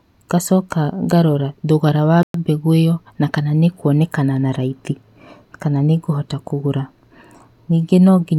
Ngacoka ngarora thogora wa mbegũ ĩyo , na kana nĩ ĩkuonekana na raithi kana nĩ ngũhota kũgũra. Ningĩ no nginya